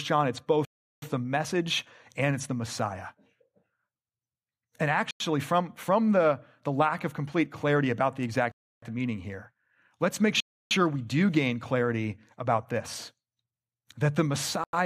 John? It's both the message and it's the Messiah. And actually, from, from the, the lack of complete clarity about the exact meaning here, let's make sure we do gain clarity about this that the Messiah